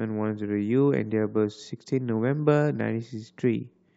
one zero U and date of birth is sixteen November nineteen sixty three